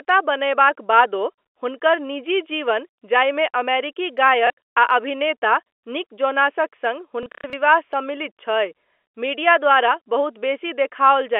बनयबाक बादो, हुनकर निजी जीवन जाहिमे अमेरिकी गायक आ अभिनेता निक जोनासक सङ्ग हुनकर विवाह सम्मिलित छै, मीडिया द्वारा बहुत बेसी देखाओल